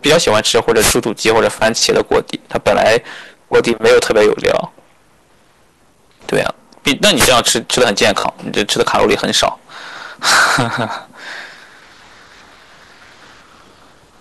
比较喜欢吃或者猪肚鸡或者番茄的锅底，它本来锅底没有特别有料。对啊，比那你这样吃吃的很健康，你这吃的卡路里很少。